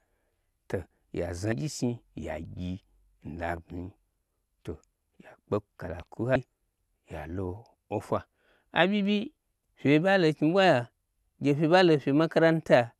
to ya za nyagyi shni yagyi n labmi to yi kpe kala kwu n yalo ofwa ai ɓyi ɓyi fyee ɓalo knyi ɓwa ya, gye fye ɓa lofye makaranta